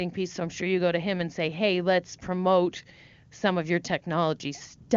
piece, so I'm sure you go to him and say, hey, let's promote some of your technology stuff.